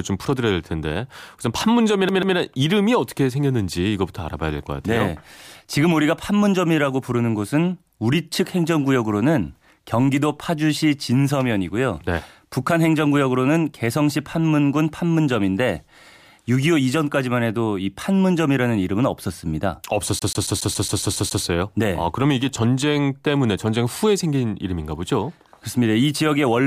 좀 풀어드려야 될 텐데 우선 판문점이라는 이름이 어떻게 생겼는지 이것부터 알아봐야 될 것 같아요. 네. 지금 우리가 판문점이라고 부르는 곳은 우리 측 행정구역으로는 경기도 파주시 진서면이고요. 네. 북한 행정구역으로는 개성시 판문군 판문점인데 6.25 이전까지만 해도 이 판문점이라는 이름은 없었습니다. 없었어요? 네. 아, 그러면 이게 전쟁 때문에 전쟁 후에 생긴 이름인가 보죠? 그렇습니다. 이 지역의 원래